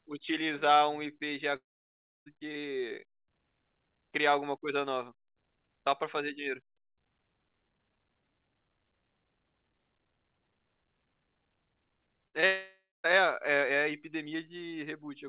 utilizar um IP já do que criar alguma coisa nova. Só pra fazer dinheiro. É, é, é, é a epidemia de reboot